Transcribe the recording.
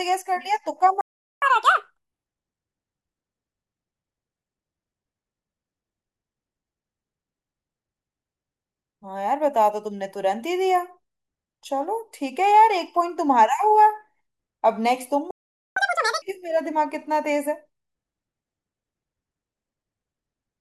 gas कर लिया तुक्का मारा क्या हाँ यार बता तो तुमने तुरंत ही दिया चलो ठीक है यार एक पॉइंट तुम्हारा हुआ अब नेक्स्ट तुम मुझे पूछो मैं देखती हूँ मेरा दिमाग कितना तेज है